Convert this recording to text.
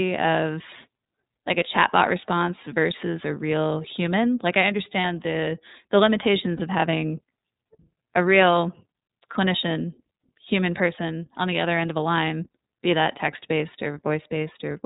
of like a chatbot response versus a real human? Like I understand the the limitations of having a real clinician, human person on the other end of a line, be that text based or voice based or